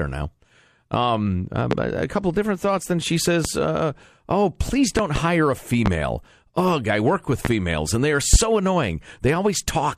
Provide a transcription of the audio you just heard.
now. Um, um a couple different thoughts. Then she says, uh, "Oh, please don't hire a female. Ugh, I work with females, and they are so annoying. They always talk